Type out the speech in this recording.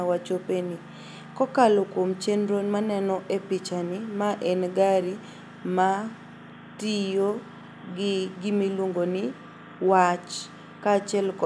wachope ni. Kokalo kuom chenro maneno e pichani, ma en gari ma tiyo gi gimiluongo ni wach, ka achiel